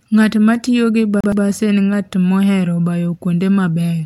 Ng'at ma tiyo gi bas en ng'at mohero bayo kuonde mabeyo.